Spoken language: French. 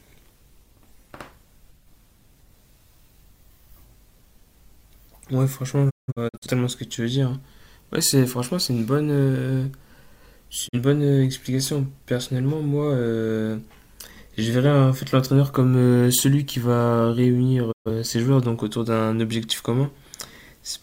Ouais, franchement, je vois totalement ce que tu veux dire. Ouais, c'est franchement, c'est une bonne, euh, c'est une bonne euh, explication. Personnellement, moi, euh, Je verrais en fait l'entraîneur comme euh, celui qui va réunir euh, ses joueurs donc autour d'un objectif commun. C'est-